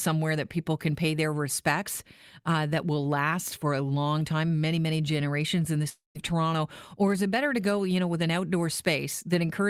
somewhere that people can pay their respects uh, that will last for a long time, many many generations in the of Toronto, or is it better to go you know with an outdoor space that